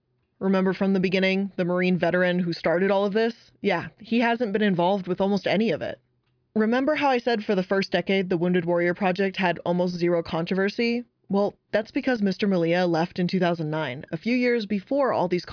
Remember from the beginning, the Marine veteran who started all of this? Yeah, he hasn't been involved with almost any of it. Remember how I said for the first decade the Wounded Warrior Project had almost zero controversy? Well, that's because Mr. Melia left in 2009, a few years before all these